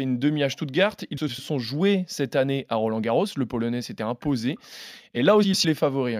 une demi à Stuttgart. Ils se sont joués cette année à Roland Garros. Le Polonais s'était imposé. Et là aussi, il est favori, hein,